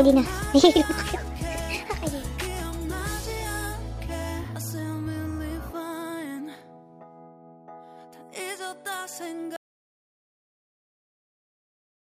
ready na. Nahihilo kayo.